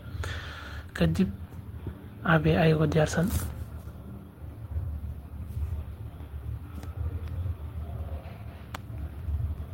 kadib waad cabi.